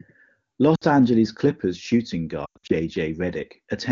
Los Angeles Clippers shooting guard J. J. Redick attended